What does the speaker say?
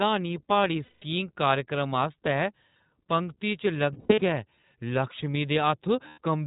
ढलानी प्हाड़ी स्कीइंग कार्यक्रम आस्तै पंगती च लगदे गै लक्ष्मी दे हत्थ कंबी